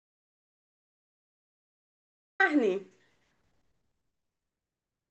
carne.